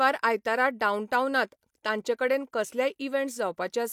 आयतारा डाउनटाउनांत तांचेकडेन कसलेय इवँट्स जावपाचे आसात?